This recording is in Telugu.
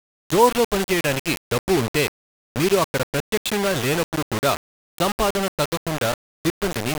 స్టోర్లో పనిచేయడానికి డబ్బు ఉంటే, మీరు అక్కడ ప్రత్యక్షంగా లేనప్పుడు కూడా సంపాదన తగ్గకుండా సిబ్బందిని